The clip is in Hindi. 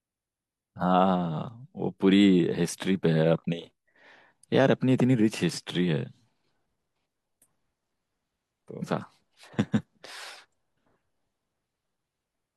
हाँ वो पूरी हिस्ट्री पे है अपनी यार अपनी इतनी रिच हिस्ट्री है सा